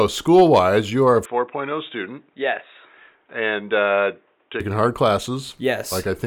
school wise, you are a 4.0 student Yes. and uh, taking hard classes. Yes. Like I